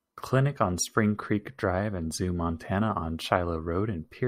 Clinic on Spring Creek Drive and Zoo Montana on Shiloh Road and Pierce